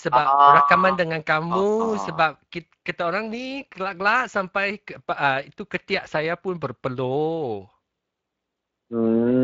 sebab oh. Ah. rakaman dengan kamu oh. sebab kita, kita orang ni kelak-kelak sampai uh, itu ketiak saya pun berpeluh